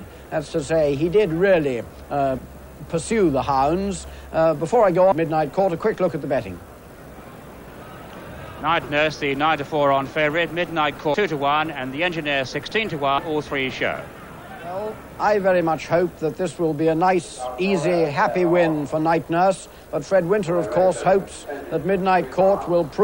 That's to say, he did really uh, pursue the hounds. Uh, before I go on Midnight Court, a quick look at the betting. Night Nurse, the 9 to 4 on favourite, Midnight Court 2 to 1, and The Engineer 16 to 1, all three show. I very much hope that this will be a nice, easy, happy win for Night Nurse, but Fred Winter, of course, hopes that Midnight Court will